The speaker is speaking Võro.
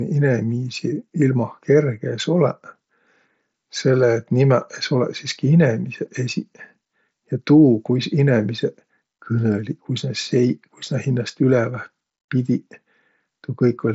inemiisi ilmah kerge es olõq, selle et nimäq es olõq siski inemiseq esiq, ja tuu, kuis inemiseq kõnõliq, kuis nä seiq, kuis nä hinnäst üleväq pidiq, tuu kõik oll'